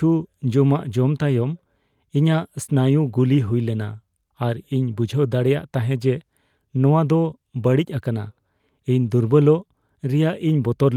ᱡᱚᱢᱟᱜ ᱡᱚᱢ ᱛᱟᱭᱚᱢ ᱤᱧᱟᱹᱜ ᱥᱱᱟᱭᱩ ᱜᱩᱞᱤ ᱦᱩᱭ ᱞᱮᱱᱟ ᱟᱨ ᱤᱧ ᱵᱩᱡᱷᱟᱹᱣ ᱫᱟᱲᱮᱭᱟᱜ ᱛᱟᱦᱮᱸ ᱡᱮ ᱱᱚᱶᱟ ᱫᱚ ᱵᱟᱹᱲᱤᱡ ᱟᱠᱟᱱᱟ ᱾ᱤᱧ ᱫᱩᱨᱵᱚᱞᱚᱜ ᱨᱮᱭᱟᱜ ᱤᱧ ᱵᱚᱛᱚᱨ